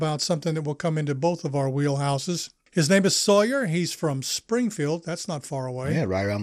about something that will come into both of our wheelhouses his name is Sawyer. He's from Springfield. That's not far away. Yeah, right around